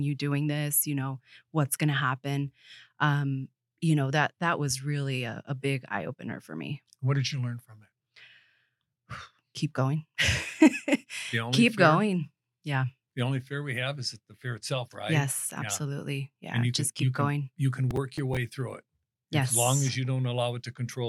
doing this. You know, what's going to happen? Um, you know that that was really a, a big eye opener for me. What did you learn from it? Keep going. Keep fear? going. Yeah the only fear we have is the fear itself, right? Yes, absolutely. Yeah. yeah. And you just can, keep you can, going. You can work your way through it. Yes. As long as you don't allow it to control